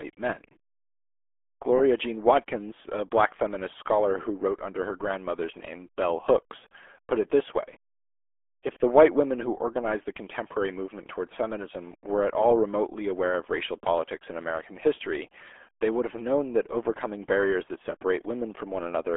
white men. Gloria Jean Watkins, a black feminist scholar who wrote under her grandmother's name, Bell Hooks, put it this way If the white women who organized the contemporary movement towards feminism were at all remotely aware of racial politics in American history, they would have known that overcoming barriers that separate women from one another